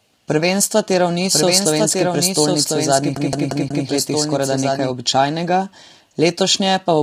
Prvenstva te ravni so v slovenski prestolnici v zadnjih letih skorajda nekaj običajnega, letošnje pa